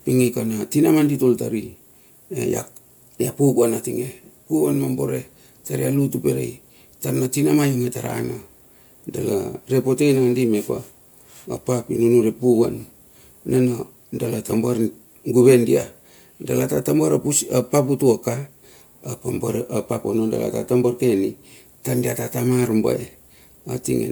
pi ika na tinama di tur tari, ai ia puvan atinge. Ia puvan ma bore tar ia lu tuperei, tar na tinama ionge taur ana dala repotei nangadi mepa pap inunure puvan na dala tambar guve dia. Dala ta tambal a pap utuama ap a bore ono dala ta tambar keni. Tar dia ta tama arbae atinge